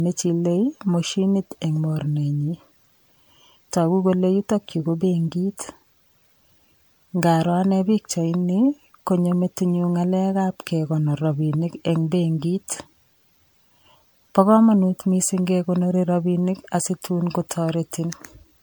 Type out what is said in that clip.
nechilei moshinit eng' mornenyi toku kole yutokyu ko benkit ngaro ane pikchaini konyo metinyu ng'alekab kekonor robinik eng' benkit bo komonut mising' kekonori robinik asi tuun kotoretin